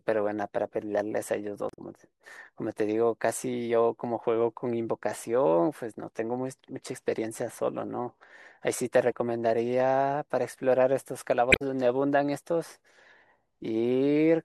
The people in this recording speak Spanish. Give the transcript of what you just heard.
súper buena para pelearles a ellos dos, como te, como te digo, casi yo como juego con invocación, pues no tengo muy- mucha experiencia solo, ¿no? Ahí sí te recomendaría para explorar estos calabozos donde abundan estos, ir